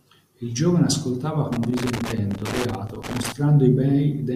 Il giovane ascoltava con viso intento, beato, mostrando i bei